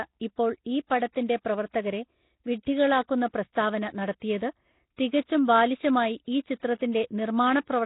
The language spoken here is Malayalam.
ഇപ്പോൾ ഈ പടത്തിന്റെ പ്രവർത്തകരെ വിഡ്ഢികളാക്കുന്ന പ്രസ്താവന നടത്തിയത് തികച്ചും ബാലിശമായി ഈ ചിത്രത്തിന്റെ നിർമ്മാണപ്രവർത്തനങ്ങൾ